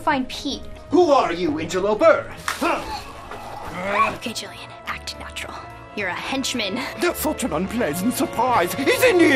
find Pete. Who are you, interloper? Huh. Okay, Gillian, act natural. You're a henchman. That's such an unpleasant surprise, isn't